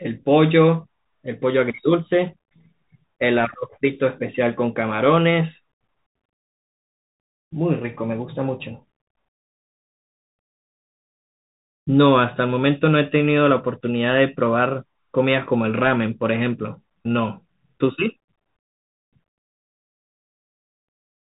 el pollo, el pollo agridulce. El arroz frito especial con camarones, muy rico, me gusta mucho. No, hasta el momento no he tenido la oportunidad de probar comidas como el ramen, por ejemplo. No. ¿Tú sí?